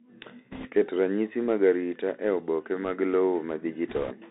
Keto ranyisi mag arita e oboke mag lowo ma dijital.